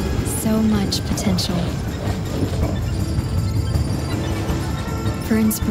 So much potential. For